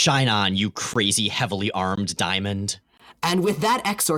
Shine on, you crazy heavily armed diamond. And with that